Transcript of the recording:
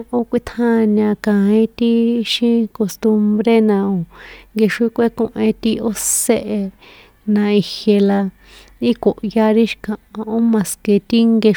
ó kuítjaña kaín ti xi costumbre nao nkexri kuekohen ti óse e na ijie la i kohya ri xi̱kaha o mas que ti